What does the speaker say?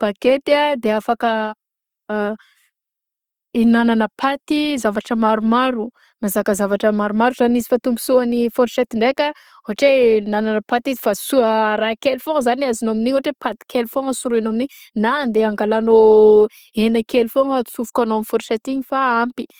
bagety de afaka ihignanana paty zavatra maromaro, mazaka zavatra maromaro zany izy fa tombotsoa ny foagnarsety ndraika ôhatra hoe ignanana paty izy fa soa raha kely foagna zany azonao amin'io ohatra hoe paty kely foagna sorehana amin'iny na andeha angalanao hena kely foagna asofokanao amin'igny foagnarsety igny fa ampy